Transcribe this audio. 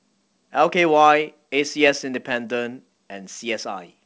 L K Y A C S and C S I